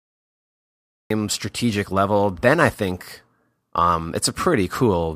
same strategic level, then I think um, it's a pretty cool